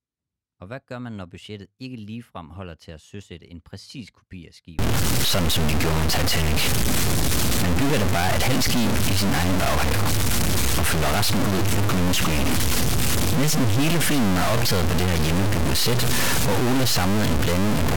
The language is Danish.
Og hvad gør man, når budgettet ikke ligefrem holder til at søsætte en præcis kopi af skibet, sådan som de gjorde med Titanic? Man bygger da bare et halvt skib i sin egen baghave, og fylder resten ud med green screen. Næsten hele filmen er optaget på det her hjemmebyggede sæt, hvor Ole samlede en blanding af